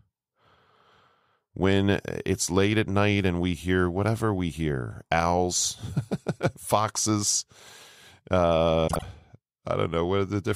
when it's late at night and we hear whatever we hear owls, foxes, uh, I don't know what are the